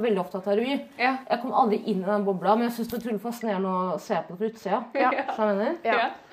veldig opptatt av revy. Ja. Jeg kom aldri inn i den bobla, men jeg syns det var utrolig fascinerende å se på fra utsida. Ja. Jeg ja.